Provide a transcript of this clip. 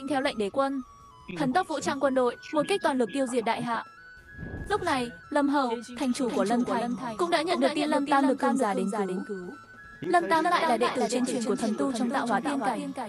theo lệnh đế quân thần tốc vũ trang quân đội, một kích toàn lực tiêu diệt đại hạ. Lúc này, Lâm Hầu, thành chủ của Lâm Thành, cũng đã nhận được tin Lâm Tam được cường giả đến cứu. Lâm Tam lại là đệ tử chân truyền của thần tu trong tạo hóa tiên cảnh.